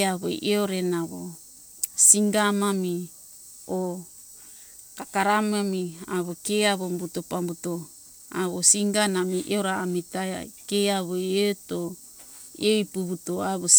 awo iore nango singa amami or kakara amami awo ke awo umbuto pambuto awo singa nami eora amita ai ke awo ieto ai puvuto awo